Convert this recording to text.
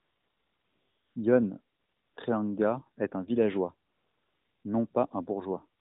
Ion Creangă est un villageois, non pas un bourgeois.